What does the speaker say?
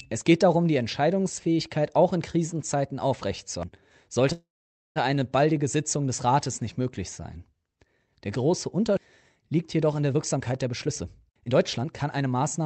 Es geht darum, die Entscheidungsfähigkeit auch in Krisenzeiten aufrechtzuerhalten, sollte eine baldige Sitzung des Rates nicht möglich sein. Der große Unterschied liegt jedoch in der Wirksamkeit der Beschlüsse. In Deutschland kann eine Maßnahme